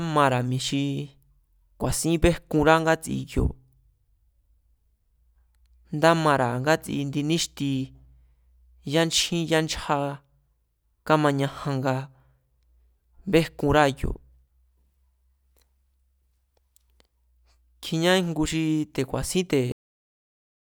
mara̱ mi̱e̱ xi ku̱a̱sín bejkurá ngátsi kioo̱, ndá mara̱ ngátsi indi níxti, yánchjín yánchjá kámañajan nga bejkunrá ikioo̱, kjiñá íngu xi te̱ ku̱a̱sín te̱